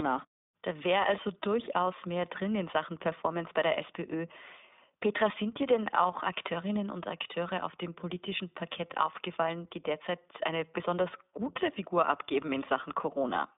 nach. Da wäre also durchaus mehr drin in Sachen Performance bei der SPÖ. Petra, sind dir denn auch Akteurinnen und Akteure auf dem politischen Parkett aufgefallen, die derzeit eine besonders gute Figur abgeben in Sachen Corona?